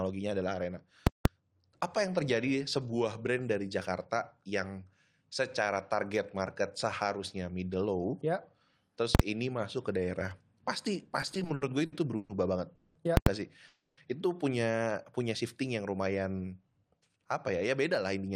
analoginya adalah arena. Apa yang terjadi sebuah brand dari Jakarta yang secara target market seharusnya middle low, ya. terus ini masuk ke daerah pasti pasti menurut gue itu berubah banget, ya. enggak sih? Itu punya punya shifting yang lumayan apa ya? Ya beda lah intinya